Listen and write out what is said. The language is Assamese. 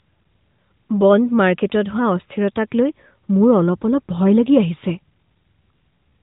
বণ্ড মাৰ্কেটত হোৱা অস্থিৰতাক লৈ মোৰ অলপ অলপ ভয় লাগি আহিছে।